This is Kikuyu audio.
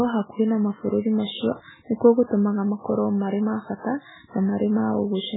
hakuhĩ na mabũrũri macio nĩkuo gũtũmaga makorũo marĩ ma bata na marĩ na ũgucania